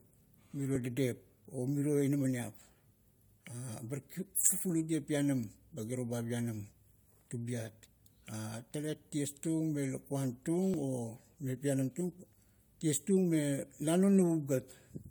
mior dadep o miro inaminiap. bar fufulutieng pianam, ba kiro ba pianam tubiat. talet tiestung me lakuan tung, tiestung me na non navup gat.